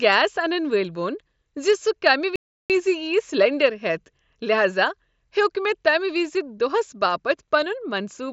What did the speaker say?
gas انن وٲلۍ ووٚن زِ سہ کمہ وز ییہ سلٮ۪نٛڈر ہٮ۪تھ ،لہاذا ہیوٚک مےٚ تمہِ وِزِ دوہس باپتھ پنن منصوبہٕ